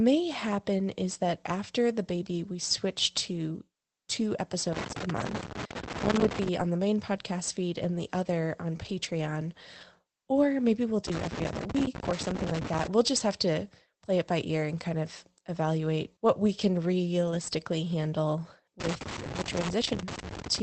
may happen is that after the baby, we switch to two episodes a month. One would be on the main podcast feed and the other on Patreon. Or maybe we'll do every other week or something like that. We'll just have to play it by ear and kind of evaluate what we can realistically handle with the transition